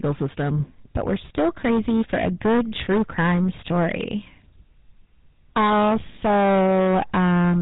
legal system, but we're still crazy for a good true crime story. Also, um,